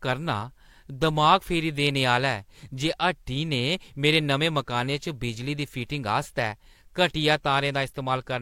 करना दमाग फेरी देने आह्‌ला ऐ जे हट्टी ने मेरे नमें मकानै च बिजली दी फिटिंग आस्तै घटिया तारें दा इस्तेमाल